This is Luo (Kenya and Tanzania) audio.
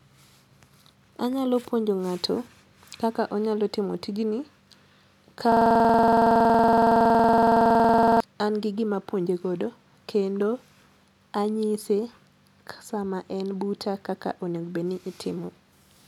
Anyalo puonjo ng'ato kaka onyalo timo tijni ka an gi gima apuonje godo kendo anyise ka sama en buta kaka onego obedni timo